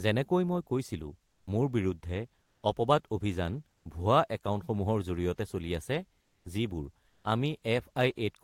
যেনেকৈ মই কৈছিলোঁ, মোৰ বিৰুদ্ধে অপবাদ অভিযান ভুৱা একাউণ্টসমূহৰ জৰিয়তে চলি আছে, যিবোৰ আমি এফআইএত